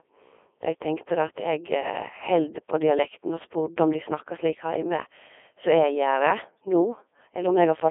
Og de tenkte det at jeg holder på dialekten, og spurte om de snakka slik heime som jeg gjør, nå, eller om jeg har